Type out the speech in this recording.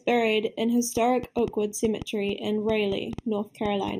buried in historic Oakwood Cemetery in Raleigh, North Carolina.